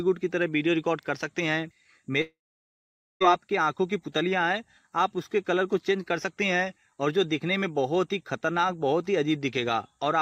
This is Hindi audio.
हॉलीवुड की तरह वीडियो रिकॉर्ड कर सकते हैं मेरे आपकी आंखों की पुतलियाँ हैं आप उसके कलर को चेंज कर सकते हैं और जो दिखने में बहुत ही खतरनाक बहुत ही अजीब दिखेगा और